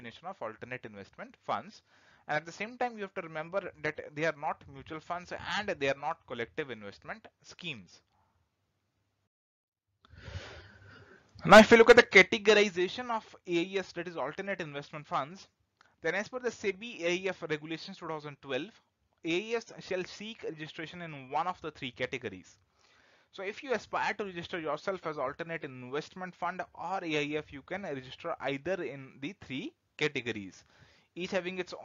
definition of alternate investment funds. And at the same time, you have to remember that they are not mutual funds and they are not collective investment schemes. Now, if you look at the categorization of AIFs, that is alternate investment funds, then as per the SEBI AIF regulations 2012, AIFs shall seek registration in one of the three categories. So if you aspire to register yourself as alternate investment fund or AIF, you can register either in the three categories, each having its